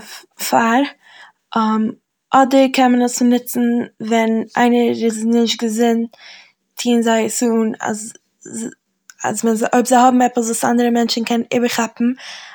פאר. אדער קען מען עס נוצן ווען איינער איז נישט געזונט טוען זיי עס אן אז ז- אז מ'ז- אויב זיי האבן עפעס וואס אנדערע מענטשן קענען איבערכאפן